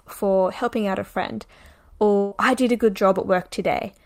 for helping out a friend or I did a good job at work today